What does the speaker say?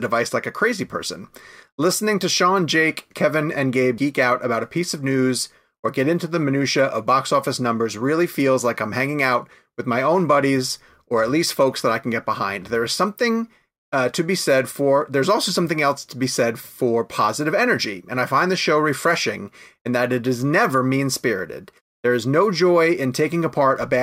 device like a crazy person. Listening to Sean, Jake, Kevin, and Gabe geek out about a piece of news or get into the minutia of box office numbers really feels like I'm hanging out with my own buddies or at least folks that I can get behind. There is something uh, to be said for there's also something else to be said for positive energy and i find the show refreshing in that it is never mean spirited there is no joy in taking apart a bad